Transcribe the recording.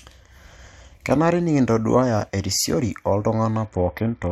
Kenare nikintaduaya erisiori ooltung'anak pooki